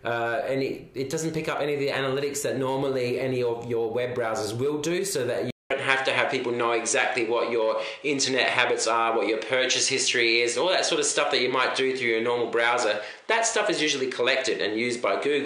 uh, any. It doesn't pick up any of the analytics that normally any of your web browsers will do, so that you don't have to have people know exactly what your internet habits are, what your purchase history is, all that sort of stuff that you might do through your normal browser. That stuff is usually collected and used by Google